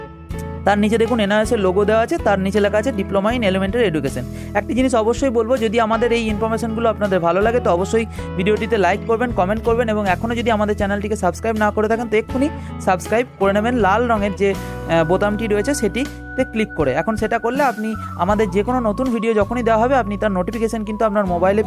তার নিচে দেখুন এনআইএসের লোগো দেওয়া আছে তার নিচে লেখা আছে ডিপ্লোমা ইন এলিমেন্টারি এডুকেশন একটি জিনিস অবশ্যই বলবো যদি আমাদের এই ইনফরমেশনগুলো আপনাদের ভালো লাগে তো অবশ্যই ভিডিওটিতে লাইক করবেন কমেন্ট করবেন এবং এখনও যদি আমাদের চ্যানেলটিকে সাবস্ক্রাইব না করে থাকেন তো এক্ষুনি সাবস্ক্রাইব করে নেবেন লাল রঙের যে বোতামটি রয়েছে সেটিতে ক্লিক করে এখন সেটা করলে আপনি আমাদের যে কোনো নতুন ভিডিও যখনই দেওয়া হবে আপনি তার নোটিফিকেশান কিন্তু আপনার মোবাইলে